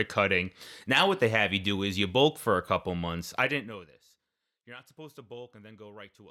cutting. Now what they have you do is you bulk for a couple months. I didn't know this. You're not supposed to bulk and then go right to